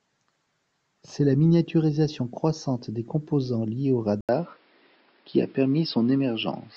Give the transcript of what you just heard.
C'est la miniaturisation croissante des composants liées au radar qui a permis son émergence.